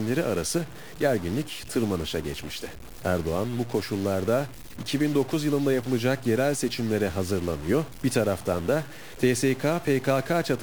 arası gerginlik tırmanışa geçmişti. Erdoğan bu koşullarda 2009 yılında yapılacak yerel seçimlere hazırlanıyor, bir taraftan da TSK-PKK